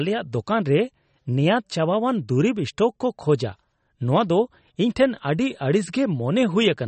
ᱟᱞᱮᱭᱟᱜ ᱫᱳᱠᱟᱱ ᱨᱮ ᱱᱮᱭᱟᱫ ᱪᱟᱵᱟᱣᱟᱱ ᱫᱩᱨᱤᱵ ᱥᱴᱚᱠ ᱠᱚ ᱠᱷᱚᱡᱟ ᱱᱚᱶᱟ ᱫᱚ ᱤᱧᱴᱷᱮᱱ ᱟᱹᱰᱤ ᱟᱹᱲᱤᱥᱜᱮ ᱢᱚᱱᱮ ᱦᱩᱭ ᱟᱠᱟᱱᱟ